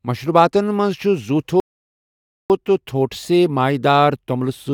مشروباتن منٛز چھِ زوتھو تہٕ تھوٹسے، مایہِ دار توٚملہٕ